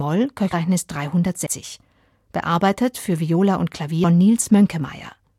G-Moll, Köchelverzeichnis 360. Bearbeitet für Viola und Klavier von Nils Mönkemeyer.